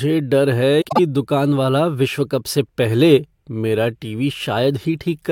डर है कि दुकान वाला विश्व कप से पहले मेरा टीवी शायद ही ठीक